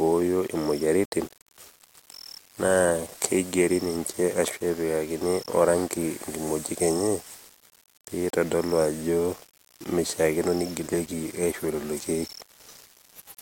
oibooyo imoyaritin, naa keigeri ninche anaa epikakini ninche orangi ilkimojik lenje pee eitadolu ajo keishaakino neigilieki aisho lelo keek,